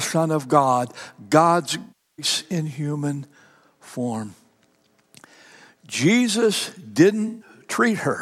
Son of God, God's grace in human form. Jesus didn't treat her